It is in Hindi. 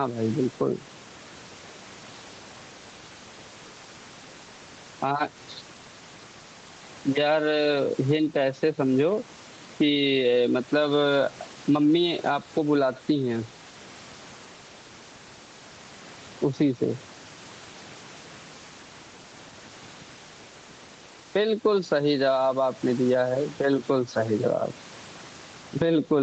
भाई बिल्कुल हाँ, यार हिंट ऐसे समझो कि अ, मतलब अ, मम्मी आपको बुलाती हैं उसी से बिल्कुल सही जवाब आपने दिया है बिल्कुल सही जवाब बिल्कुल